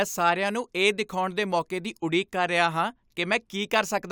ਸਾਰਿਆਂ ਨੂੰ ਇਹ ਦਿਖਾਉਣ ਦੇ ਮੌਕੇ ਦੀ ਉਡੀਕ ਕਰ ਰਿਹਾ ਹਾਂ ਕਿ ਮੈਂ ਕੀ ਕਰ ਸਕਦਾ